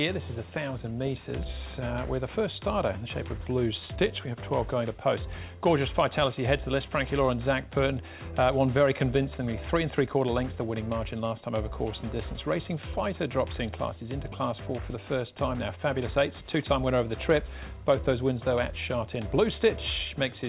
This is a thousand metres. Uh, we're the first starter in the shape of Blue Stitch. We have 12 going to post. Gorgeous Vitality heads the list. Frankie Lor and Zac Purton uh, won very convincingly. Three and three quarter lengths, the winning margin last time over course and distance. Racing Fighter drops in classes into class four for the first time now. Fabulous Eights, two time winner over the trip. Both those wins though at Sha Tin. Blue Stitch makes